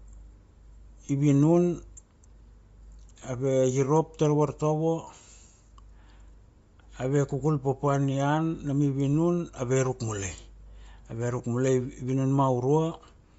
i vinun ave irop ta ra vartovo, ave kukul papa anian nam i vinun, ave ruk mulai, ave ruk mulai, i vinun ma aurua